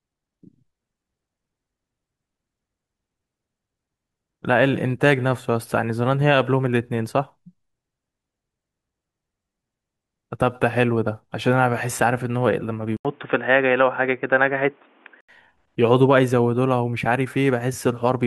لا الانتاج نفسه يا اسطى يعني زنان هي قبلهم الاتنين صح طب ده حلو ده عشان انا بحس عارف ان هو إيه، لما بيمطوا في الحاجه يلاقوا حاجه كده نجحت يقعدوا بقى يزودوا لها ومش عارف ايه بحس الحوار